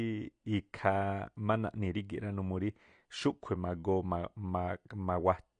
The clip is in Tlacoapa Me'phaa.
ikhaa má naꞌnii̱ rígi̱ rá, xúꞌkhui̱ ma̱goo mawatuun